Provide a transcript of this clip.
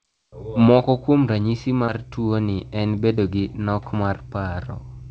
Moko kuom ranyisi mar tuoni en bedo gi nok mar paro